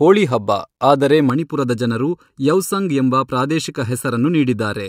ಹೋಳಿ ಹಬ್ಬ ಆದರೆ ಮಣಿಪುರದ ಜನರು ಯೌಸಂಗ್ ಎಂಬ ಪ್ರಾದೇಶಿಕ ಹೆಸರನ್ನು ನೀಡಿದ್ದಾರೆ.